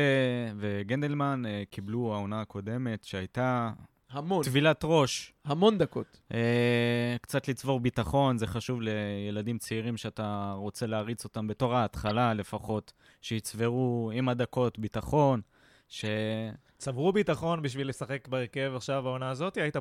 וגנדלמן אה, קיבלו העונה הקודמת, שהייתה המון. טבילת ראש. המון דקות. אה, קצת לצבור ביטחון, זה חשוב לילדים צעירים שאתה רוצה להריץ אותם בתור ההתחלה לפחות, שיצברו עם הדקות ביטחון, ש... צברו ביטחון בשביל לשחק בהרכב עכשיו בעונה הזאת? היית